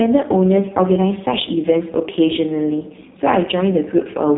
defender owners organise such events occasionally so I joined the group for a